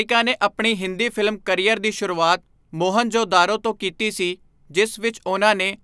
ਨੇ ਆਪਣੀ Hindi film career ਦੀ ਸ਼ੁਰੂਆਤ 'ਮੋਹਨਜਜੇਦਾਰੋ ' ਤੋਂ ਕੀਤੀ ਸੀ, ਜਿਸ ਵਿੱਚ ਉਨ੍ਹਾਂ ਨੇ